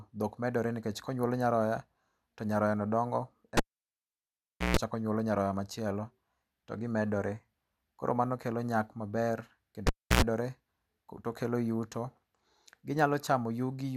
dhok medore nikech konyuolo nyaroya, to nyaroya no dongo en chako nyuolo nyaroya machielo to gi medore koro mano kelo nyak maber kendo gimedore to kelo yudo, ginyalo chamo yugi